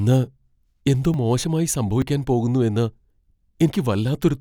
ഇന്ന് എന്തോ മോശമായി സംഭവിക്കാൻ പോകുന്നു എന്ന് എനിക്ക് വല്ലാത്തൊരു